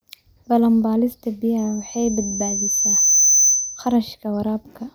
Balanbaalista biyaha waxay badbaadisaa kharashka waraabka.